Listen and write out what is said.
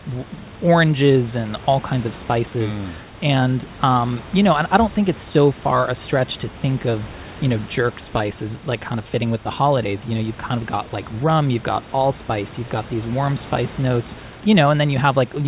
w- oranges and all kinds of spices. Mm. And um, you know, and I don't think it's so far a stretch to think of you know jerk spice as like kind of fitting with the holidays. You know, you've kind of got like rum, you've got allspice, you've got these warm spice notes. You know, and then you have like you